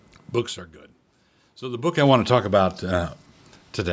Books are good. So, the book I want to talk about uh, today